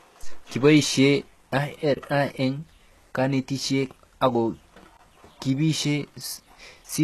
Kipoishe IRI eng kanetishet ako kipishe